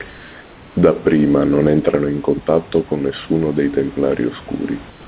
Dapprima non entrano in contatto con nessuno dei templari oscuri.